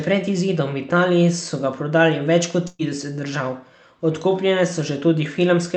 pred izidom v Italiji so ga prodali v več kot trideset držav, odkupljene so tudi že filmske